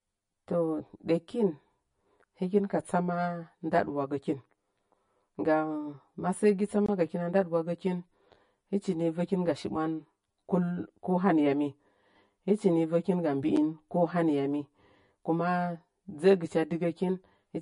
To ɗekin hɨkin ka tsama ndaɗuwagəkin gam masəgi tsama gakina ndaɗi wa gəkin hɨchi ni vəkin ga shiɓwan kull ko haniyami hɨchini vəkinga mbiin ko haniyami kuma dzə gɨchi a digəkin